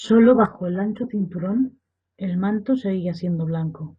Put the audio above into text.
Sólo bajo el ancho cinturón, el manto seguía siendo blanco.